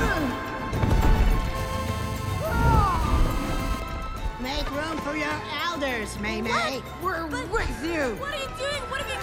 room for your elders, Mei We're but with you. What are you doing? What if you